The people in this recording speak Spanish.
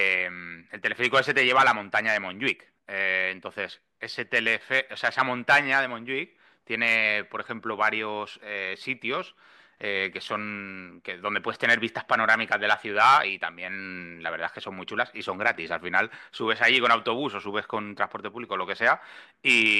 el teleférico ese te lleva a la montaña de Montjuic. Eh, entonces, ese telefe o sea, esa montaña de Montjuic tiene, por ejemplo, varios eh, sitios eh, que son que, donde puedes tener vistas panorámicas de la ciudad y también la verdad es que son muy chulas y son gratis. Al final subes allí con autobús o subes con transporte público, lo que sea,